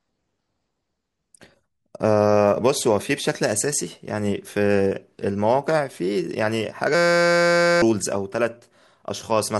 آه بص هو في بشكل اساسي يعني في المواقع في يعني حاجه رولز او ثلاث اشخاص